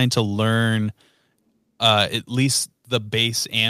to learn uh, at least the bass and